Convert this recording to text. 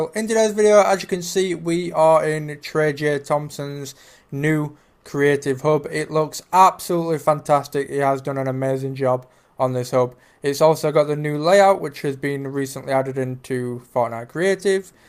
In today's video, as you can see, we are in Trey J Thompson's new Creative Hub. It looks absolutely fantastic. He has done an amazing job on this hub. It's also got the new layout which has been recently added into Fortnite Creative.